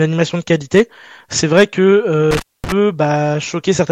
animation de qualité. C'est vrai que euh, peut bah, choquer certaines